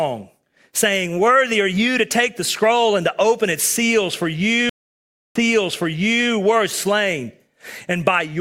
song, saying, Worthy are you to take the scroll and to open its seals, for you were slain. And by